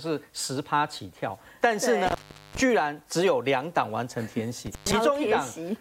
是十趴起跳，但是呢？居然只有两档完成填息，中一档，